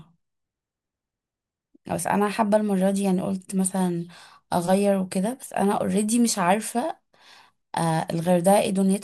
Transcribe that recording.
بس انا حابة المرة دي يعني قلت مثلا اغير وكده بس انا اوريدي مش عارفة آه، الغردقة ايه دنيتها